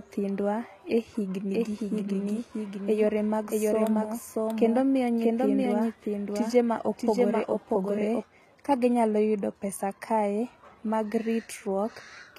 nyindwa e higni gi higni e yore mag somo kendo miyo nythindwa tije ma opogore opogore, ka gi nyalo yudo pesa kae mag ritruok